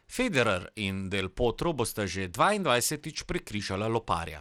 Federer in Del Potro bosta že dvaindvajsetič prekrižala loparja.